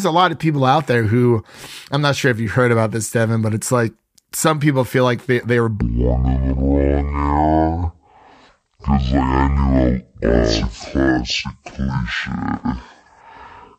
a lot of people out there who, I'm not sure if you heard about this, Devin, but it's like some people feel like they, they were born in the wrong era. Because, like, I knew a, that's uh, a classic cliche.